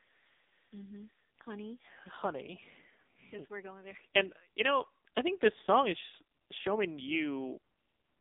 Mm-hmm. Honey. Honey. Since we're going there. And, you know, I think this song is sh- showing you